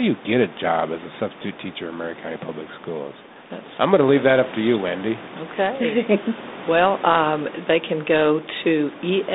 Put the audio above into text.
you get a job as a substitute teacher in Maury County Public Schools. That's I'm going to leave that up to you, Wendy. Okay. well, um, they can go to